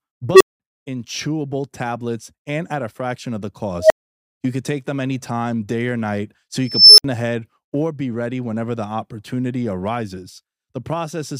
but in chewable tablets and at a fraction of the cost. You could take them anytime, day or night, so you ahead or be ready whenever the opportunity arises. The process is